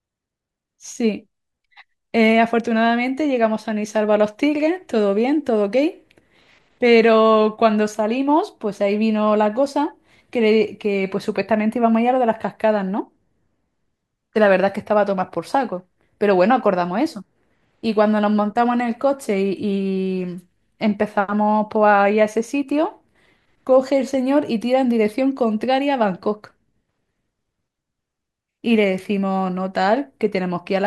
sí. Eh, afortunadamente llegamos a y salvo a los tigres, todo bien, todo ok. Pero cuando salimos, pues ahí vino la cosa que, le- que pues supuestamente íbamos a ir a lo de las cascadas, ¿no? Que la verdad es que estaba a tomar por saco. Pero bueno, acordamos eso. Y cuando nos montamos en el coche y, y empezamos pues, a ir a ese sitio, coge el señor y tira en dirección contraria a Bangkok. Y le decimos, no tal, que tenemos que ir a las